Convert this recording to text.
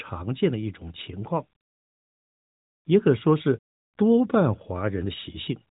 常见的一种情况，也可说是多半华人的习性。